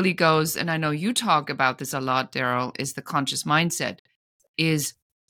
goes, and I know you talk about this a lot, Darryl, is the conscious mindset, is